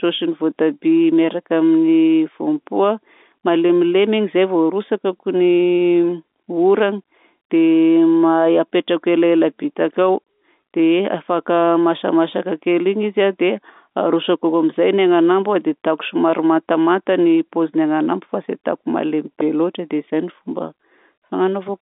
saosy voatabia miaraka amin'ny voampoa; malemilemy iny izay vao harotsako ny ôragna dia apetrako elaela bitaka ao dia afaka masamasaka kely iny izy dia arotsako amin'izay ny ananambo dia ataoko somary mantamanta ny pôziny ananambo fa tsy ataoko malemy be loatra dia zay ny fomba fanaovako